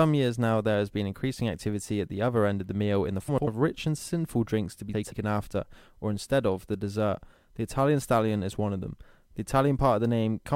years now, there has been increasing activity at the other end of the meal in the form of rich and sinful drinks to be taken after, or instead of, the dessert. The Italian stallion is one of them. The Italian part of the name comes